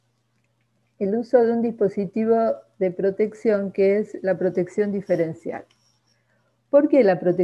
el uso de un dispositivo de protección que es la protección diferencial. ¿Por qué la